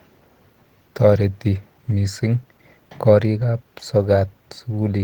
Toreti mising korik ap sokat sukulishek